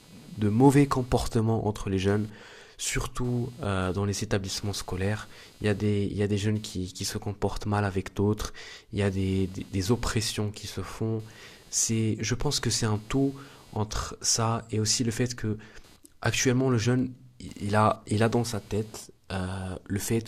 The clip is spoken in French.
de mauvais comportements entre les jeunes, surtout euh, dans les établissements scolaires. Il y a des, il y a des jeunes qui, qui se comportent mal avec d'autres, il y a des, des, des oppressions qui se font. C'est, je pense que c'est un tout entre ça et aussi le fait que Actuellement, le jeune, il a, il a dans sa tête euh, le fait